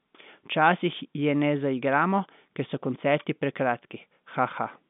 Včasih je ne zaigramo, ker so koncerti prekratki, haha!